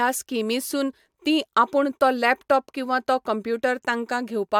ह्या स्किमीसून तीं आपूण तो लॅपटॉप किंवा तो कंप्युटर तांकां घेवपाक